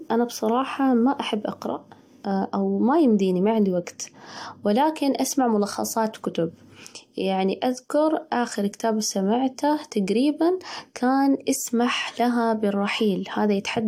أنا بصراحة ما أحب أقرأ، أو ما يمديني، ما عندي وقت، ولكن أسمع ملخصات كتب، يعني أذكر آخر كتاب سمعته تجريبًا كان إسمح لها بالرحيل، هذا يتحدث